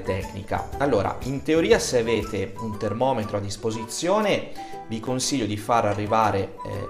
tecnica. Allora, in teoria se avete un termometro a disposizione vi consiglio di far arrivare eh,